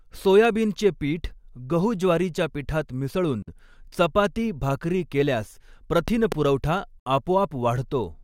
सोयाबिनचे पीठ गहू ज्वारीच्या पिठात मिसळून चपाती भाकरी केल्यास प्रथिनपुरवठा आपोआप वाढतो.